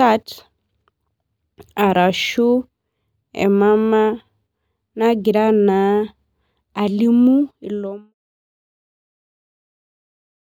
arashu emama nagira alimu loipirta